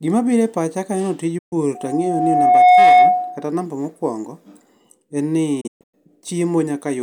Gima biro epacha kaneno tij pur to ang'eyoni namba achiel kata namba mokuongo, en nii chiemo nyaka